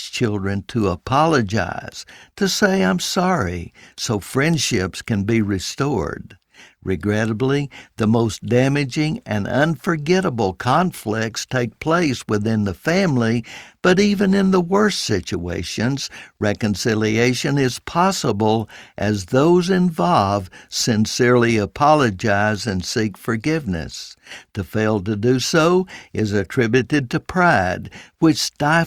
children to apologize, to say, I'm sorry, so friendships can be restored. Regrettably, the most damaging and unforgettable conflicts take place within the family, but even in the worst situations, reconciliation is possible as those involved sincerely apologize and seek forgiveness. To fail to do so is attributed to pride, which stifles